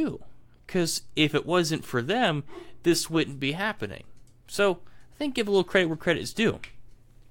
due, because if it wasn't for them, this wouldn't be happening. So I think give a little credit where credit is due.